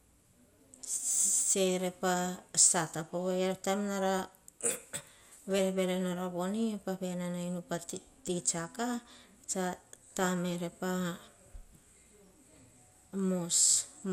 se ere pa sata. Poh bon nara verever norah opa inu pati tsiaka kah ta ere pa mos-mos